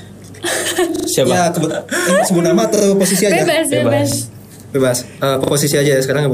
Siapa? Ya, eh, sebut nama atau posisi aja? Bebas, bebas. Bebas. Uh, posisi aja ya sekarang